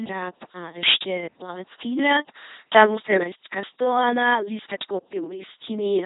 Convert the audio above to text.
hrad a ešte Plavecký hrad. Tam musia nájsť Kastelána, získať kópiu listiny